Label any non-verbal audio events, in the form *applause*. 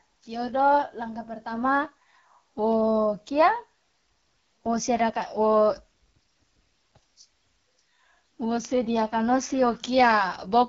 tiodo langka pertama wo kia wosiodaka *hesitation* wosediakan osi okia